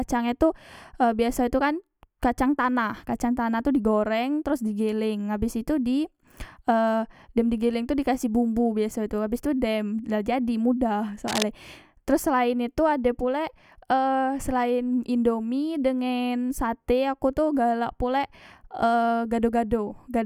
kacang e tu biasoe tu kan kacang tanah kacang tanah tu digoreng teros di geleng abes itu di e dem di geleng tu dikasih bumbu biasoe tu abes tu dem jadi mudah soale terus selaen itu ade pulek e selaen indomie dengen sate aku tu galak pulek e gado gado gado